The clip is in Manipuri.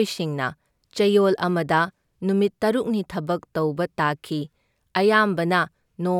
ꯃꯤꯑꯣꯏꯁꯤꯡꯅ ꯆꯌꯣꯜ ꯑꯃꯗ ꯅꯨꯃꯤꯠ ꯇꯔꯨꯛꯅꯤ ꯊꯕꯛ ꯇꯧꯕ ꯇꯥꯈꯤ, ꯑꯌꯥꯝꯕꯅ